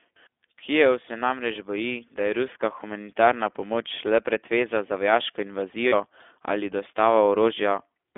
Kijev se namreč boji, da je ruska humanitarna pomoč le pretveza za vojaško invazijo ali dostavo orožja